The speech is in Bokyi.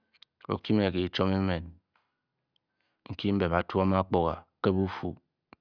oki me' kii hwom emen ndi nba' chwon akpuga ke-bufi